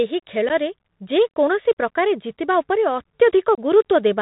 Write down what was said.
ସେହି ଖେଳରେ ଯେ କୌଣସି ପ୍ରକାରେ ଜିତିବା ଉପରେ ଅତ୍ୟଧିକ ଗୁରୁତ୍ୱ ଦେବା